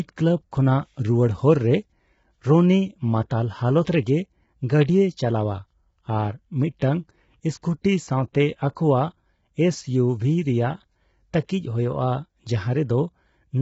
club ᱠᱷᱚᱱᱟᱜ ᱨᱩᱣᱟᱹᱲ ᱦᱚᱨ ᱨᱮ, ᱨᱚᱱᱤ ᱢᱟᱛᱟᱞ ᱦᱟᱞᱚᱛ ᱨᱮᱜᱮ ᱜᱟᱰᱤᱭ ᱪᱟᱞᱟᱣᱟ, ᱟᱨ ᱢᱤᱫᱴᱟᱝ ᱥᱠᱩᱴᱤ ᱥᱟᱣᱛᱮ ᱟᱠᱚᱣᱟᱜ ᱮᱥᱭᱩᱵᱷᱤ ᱨᱮᱭᱟᱜ ᱛᱟᱹᱠᱤᱡ ᱦᱳᱭᱳᱜᱼᱟ ᱡᱟᱦᱟᱸ ᱨᱮᱫᱚ